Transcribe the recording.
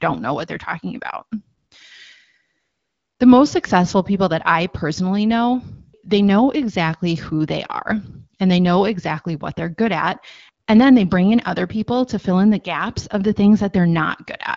don't know what they're talking about. The most successful people that I personally know, they know exactly who they are and they know exactly what they're good at. And then they bring in other people to fill in the gaps of the things that they're not good at.